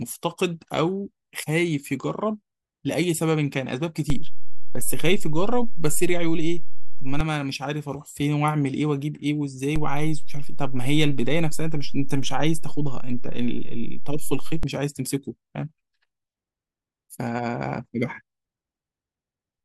مفتقد أو خايف يجرب لأي سبب كان أسباب كتير بس خايف يجرب بس يرجع يقول إيه طب ما أنا ما مش عارف أروح فين وأعمل إيه وأجيب إيه وإزاي وعايز مش عارف إيه طب ما هي البداية نفسها أنت مش أنت مش عايز تاخدها أنت ال- الطرف الخيط مش عايز تمسكه فاهم ف فبح-